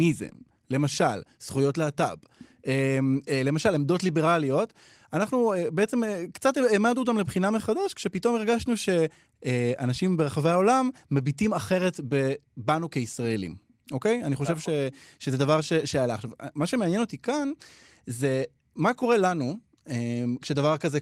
פמיניזם, למשל, זכויות להט"ב, למשל, עמדות ליברליות, אנחנו אה, בעצם אה, קצת העמדנו אותם לבחינה מחדש, כשפתאום הרגשנו שאנשים ברחבי העולם מביטים אחרת בנו כישראלים, אוקיי? אני חושב נכון. ש, שזה דבר ש, שעלה. עכשיו, מה שמעניין אותי כאן זה מה קורה לנו, אמ, כשדבר כזה